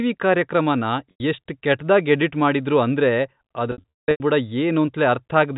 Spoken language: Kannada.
ಕಾರ್ಯಕ್ರಮನ ಎಷ್ಟ್ ಕೆಟ್ದಾಗ್ ಎಡಿಟ್ ಮಾಡಿದ್ರು ಅಂದ್ರೆ ಅದ್ರ್ ತಲೆಬುಡ ಏನೂಂತ್ಲೇ ಅರ್ಥಾಗ್ದೇ